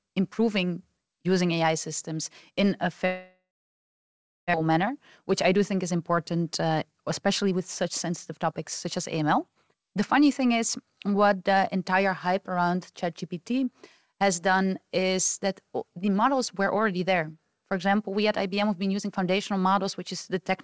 improving using AI systems in a fair manner, which I do think is important, uh, especially with such sensitive topics such as AML. The funny thing is, what the entire hype around ChatGPT has done is that uh, the models were already there. For example, we at IBM have been using foundational models, which is the